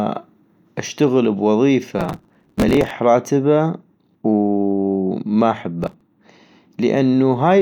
اشتغل بوظيفة مليح راتبا و ما احبا - لانو هاي